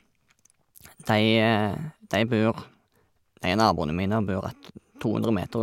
de de bor De er naboene mine og bor rett to hundre meter